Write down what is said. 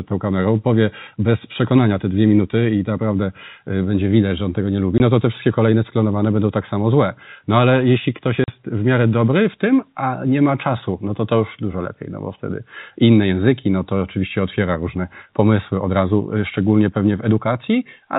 tą kamerą, powie bez przekonania te dwie minuty i tak naprawdę y, będzie widać, że on tego nie lubi, no to te wszystkie kolejne sklonowane będą tak samo złe. No ale jeśli ktoś jest w miarę dobry w tym, a nie ma czasu, no to to już dużo lepiej, no bo wtedy inne języki, no to oczywiście otwiera różne pomysły od razu, szczególnie pewnie pewnie w edukacji,